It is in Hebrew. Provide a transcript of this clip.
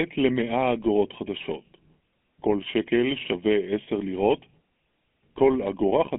למאה אגורות חדשות. כל שקל שווה עשר לירות, כל אגורה